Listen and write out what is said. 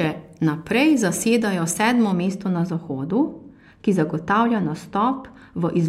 še naprej zasedajo sedmo mesto na Zahodu, ki zagotavlja nastop v